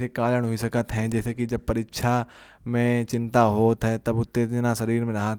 कई कारण हो सकते हैं। जैसे जब परीक्षा की चिंता होती है। तब भी उत्तेजना शरीर में महसूस